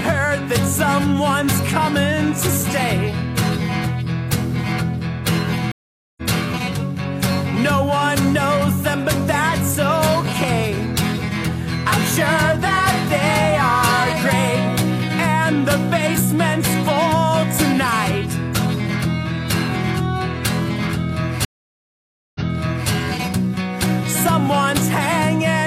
coming to stay. No one knows them, but that's okay. I'm sure that they are great, and the basement's full tonight. Someone's hanging